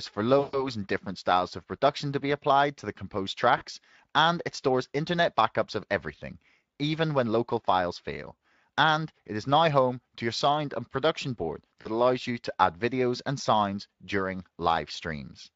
for logos and different styles of production to be applied to the composed tracks, and it stores internet backups of everything, even when local files fail. And it is now home to your sound and production board that allows you to add videos and sounds during live streams.